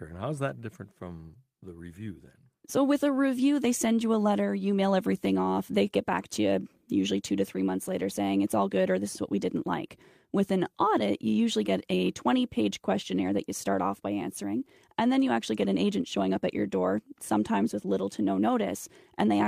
how's that different from the review then? So, with a review, they send you a letter, you mail everything off, they get back to you usually two to three months later saying it's all good or this is what we didn't like. With an audit, you usually get a 20 page questionnaire that you start off by answering, and then you actually get an agent showing up at your door, sometimes with little to no notice, and they